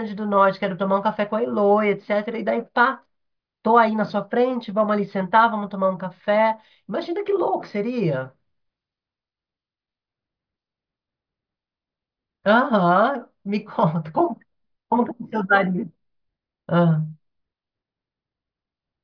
Grande do Norte, quero tomar um café com a Elô, etc. E daí, pá, tô aí na sua frente, vamos ali sentar, vamos tomar um café. Imagina que louco seria. Aham, me conta, como, como que você usaria? Ah,